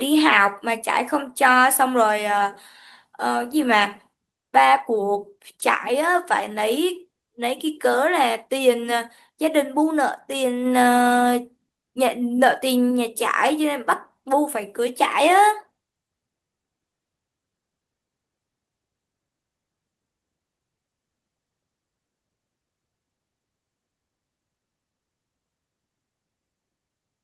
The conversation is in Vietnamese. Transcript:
đi học mà trải không cho xong rồi ờ, ờ, gì mà ba của trải á, phải lấy lấy cái cớ là tiền ờ, gia đình bu nợ tiền ờ, nhà, nợ tiền nhà trải cho nên bắt bu phải cưới trải á.